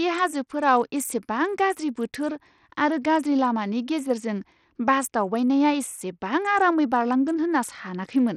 हाजोफोराव इसेबां गाज्रि बोथोर आरो गाज्रि लामानि गेजेरजों बास दावबायनाया एसेबां आरामै बारलांगोन होनना सानाखैमोन!